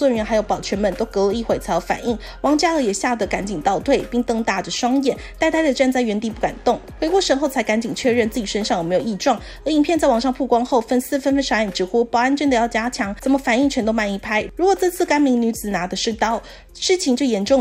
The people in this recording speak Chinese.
作人员还有保全们都隔了一会才有反应，王嘉尔也吓得赶紧倒退，并瞪大着双眼，呆呆地站在原地不敢动。回过神后才赶紧确认自己身上有没有异状。而影片在网上曝光后，粉丝纷纷傻眼，直呼保安真的要加强。怎么反应全都慢一拍？如果这次该名女子拿的是刀，事情就严重